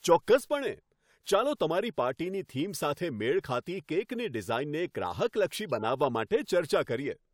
ચોક્કસપણે! ચાલો તમારી પાર્ટીની થીમ સાથે મેળ ખાતી કેકની ડિઝાઇનને ગ્રાહકલક્ષી બનાવવા માટે ચર્ચા કરીએ.